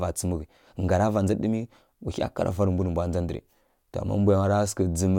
va tsǝmǝvǝ ngha ra vandza ɗǝɗǝmǝ nǝ hya haɗa mbwi nǝ hya ndza ndǝrǝ ma mbwara sǝghǝ dzǝrǝ